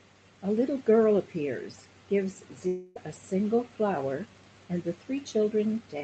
A little girl appears, gives Zeca a single flower, and the three children